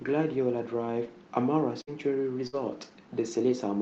Gladiola Drive Amara Sanctuary Resort The Seletar